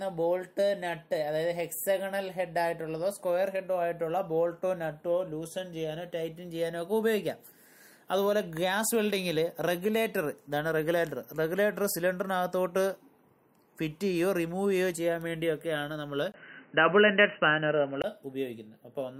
bolt nut അതായത് hexagonal head ആയിട്ടുള്ളതോ square ഹെഡോ ആയിട്ടുള്ള ബോൾട്ടോ നട്ടോ ലൂസൺ ചെയ്യാനോ ടൈറ്റൻ ചെയ്യാനോ ഒക്കെ ഉപയോഗിക്കാം അതുപോലെ ഗ്യാസ് വെൽഡിങ്ങിൽ റെഗുലേറ്റർ ഇതാണ് റെഗുലേറ്റർ റെഗുലേറ്റർ സിലിണ്ടറിനകത്തോട്ട് ഫിറ്റ് ചെയ്യുകയോ റിമൂവ് ചെയ്യുകയോ ചെയ്യാൻ വേണ്ടിയൊക്കെയാണ് നമ്മൾ ഡബിൾ എൻഡഡ് സ്പാനർ നമ്മൾ ഉപയോഗിക്കുന്നത് അപ്പോൾ